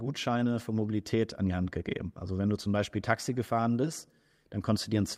Gutscheine für Mobilität an die Hand gegeben. Also wenn du zum Beispiel Taxi gefahren bist, dann kannst du dir einen